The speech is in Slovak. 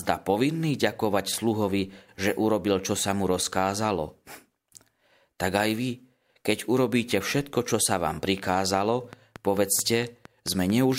povinný ďakovať sluhovi, že urobil, čo sa mu rozkázalo. Tak aj vy, keď urobíte všetko, čo sa vám prikázalo, povedzte, sme